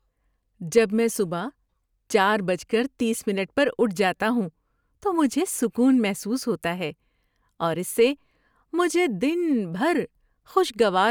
جب میں صبح چار بجے تیس منٹ اٹھ جاتا ہوں تو مجھے سکون محسوس ہوتا ہے اور اس سے مجھے دن بھر خوشگوار